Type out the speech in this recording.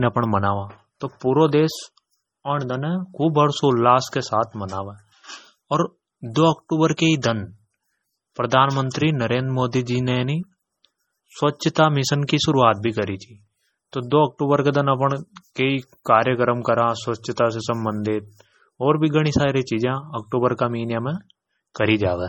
अपन मानवा। तो पूरो देश अन दन है खूब हर्षोल्लास के साथ मनावे। अर दो अक्टूबर के ही दन प्रधानमंत्री नरेंद्र मोदी जी नै स्वच्छता मिशन की शुरुआत भी करी ची। तो दो अक्टूबर के दन कार्यक्रम करा स्वच्छता से संबंधित और भी गणि सारी चीजा दो अक्टूबर के दन करी जावे।